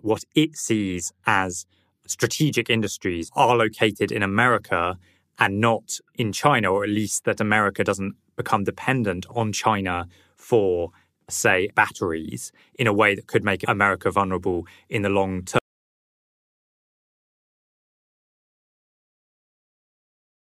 what it sees as strategic industries are located in America and not in China, or at least that America doesn't become dependent on China for, say, batteries in a way that could make America vulnerable in the long term.